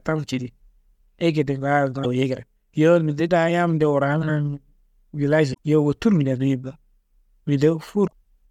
laptam cedi, ekedo ngaayo kuna awoyei kada, yowo, minde daa yamde wuraá kuna vilajia, yowo woturun lenuyiye bo, minde fur,